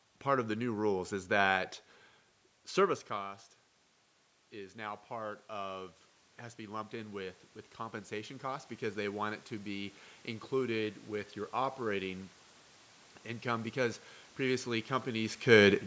part of the new rules is that service cost is now part of has to be lumped in with with compensation costs because they want it to be included with your operating income because previously companies could